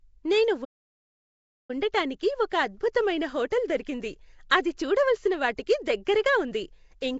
నేను ఉండటానికి ఒక అద్భుతమైన హోటల్ దొరికింది, అది చూడవలసిన వాటికి దగ్గరగా ఉంది,